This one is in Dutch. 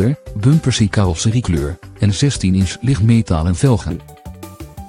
in carrosseriekleur en 16 inch lichtmetalen velgen.